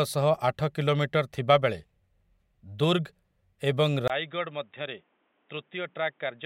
ଏକଶହଆଠ kilometre ଥିବାବେଳେ ଦୁର୍ଗ୍ ଏବଂ ରାଇଗଡ଼୍ ମଧ୍ୟରେ ତୃତୀୟ ଟ୍ରାକ୍